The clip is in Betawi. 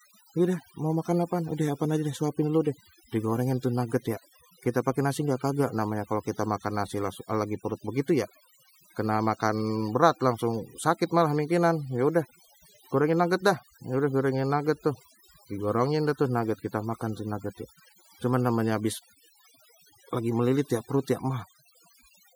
ya udeh mau makan apaan, udeh apaan aja deh disuapin lu deh, digoreng itu nugget ya kita pakai nasi nggak kagak namanya kalau kita makan nasi langsung lagi perut begitu ya kena makan berat langsung sakit malah mangkinan ya udah gorengin nugget dah ya udah gorengin nugget tuh digorongin dah tu nugget kita makan tu nugget ya, cuman namanya abis lagi melilit ya perut ya maag